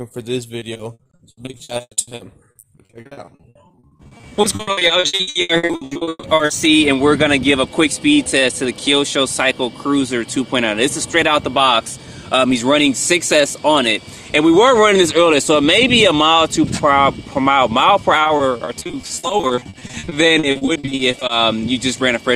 for this video. So big shout out to him. Go check it out. What's going on, y'all? JT out here with George RC, and we're going to give a quick speed test to the Kyosho Psycho Kruiser 2.0. This is straight out the box. Um, he's running 6S on it. And we were running this earlier, so maybe a mile to per, per mile, mile per hour or two slower than it would be if um, you just ran a fresh